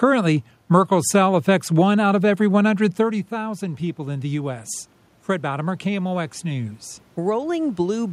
Currently, Merkel's cell affects one out of every 130,000 people in the U.S. Fred Bodimer, KMOX News. Rolling blue